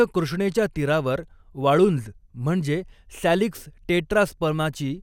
कृष्णेच्या तीरावर वाळुंज म्हणजे सॅलिक्स टेट्रास्पर्माची